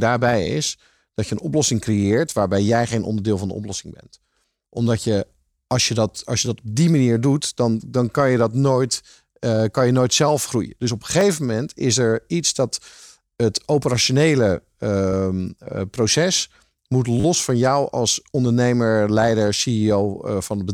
daarbij is dat je een oplossing creëert waarbij jij geen onderdeel van de oplossing bent. Omdat je, als je dat, als je dat op die manier doet, dan, dan kan je dat nooit, eh, kan je nooit zelf groeien. Dus op een gegeven moment is er iets dat het operationele ehm, eh, proces moet los van jou als ondernemer, leider, CEO eh, van het